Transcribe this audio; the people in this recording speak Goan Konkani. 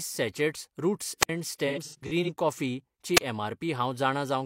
sachets roots and stems green coffee ची एमआरपी हांव जाणा जावंक